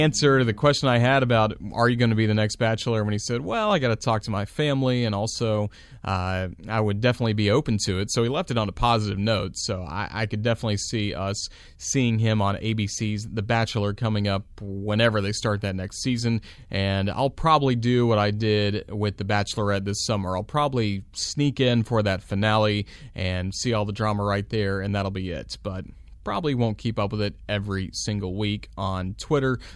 answer to the question I had about are you going to be the next bachelor when he said, well, I got to talk to my family and also uh, I would definitely be open to it. So he left it on a positive note. So I, I could definitely see us seeing him on ABC's The Bachelor coming up whenever they start that next season. And I'll probably do what I did with The Bachelorette this summer. I'll probably sneak in for that finale and see all the drama right there, and that'll be it. But probably won't keep up with it every single week on Twitter